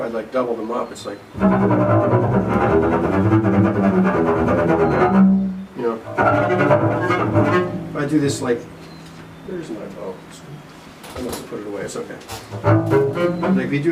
I like double them up, it's like. You know. If I do this, like. There's my I must have put it away, it's okay. Like, we do